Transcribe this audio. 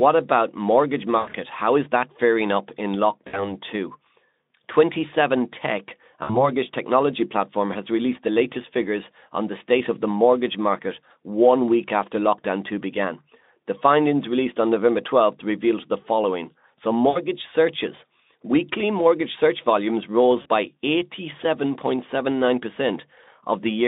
what about mortgage market? How is that faring up in lockdown 2? Twenty7tec, a mortgage technology platform, has released the latest figures on the state of the mortgage market one week after lockdown 2 began. The findings released on November 12th revealed the following. So, mortgage searches. Weekly mortgage search volumes rose by 87.79% of the